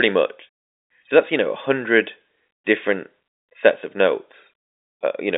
pretty much. So that's you know a hundred different sets of notes, uh, you